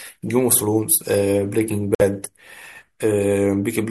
جيم اوف ثرونز بريكنج باد بيكي